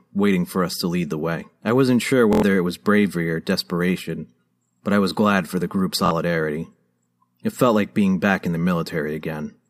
waiting for us to lead the way. I wasn't sure whether it was bravery or desperation, but I was glad for the group solidarity. It felt like being back in the military again,